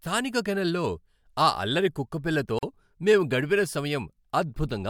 స్థానిక కెన్నెల్లో ఆ అల్లరి కుక్కపిల్లతో మేము గడిపిన సమయం అద్భుతంగా